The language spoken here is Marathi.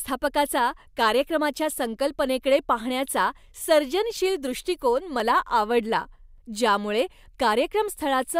व्यवस्थापकाचा कार्यक्रमाच्या संकल्पनेकडे पाहण्याचा सर्जनशील दृष्टीकोन मला आवडला, ज्यामुळे कार्यक्रमस्थळाचं